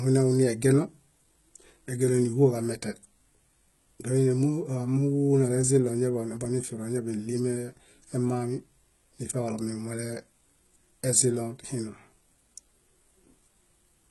niyagieno, yagieno níɦuo ġamete meini amooġo úluulu nalezĩzilo amanifiro añaḃaniɭi memaami aifiaġalo minmulezĩlotĩi.